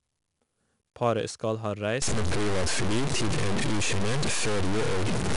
Paret skal ha reist med privatfly til en usjenert ferieøy.